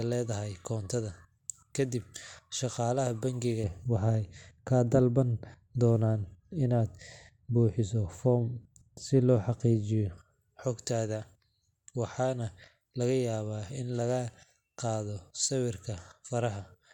leedahay koontada. Kadib, shaqaalaha bangigu waxay kaa dalban doonaan inaad buuxiso foom si loo xaqiijiyo xogtaada, waxaana laga yaabaa in lagaa qaado sawirka faraha